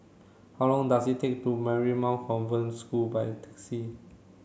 how long does it take to Marymount School by taxi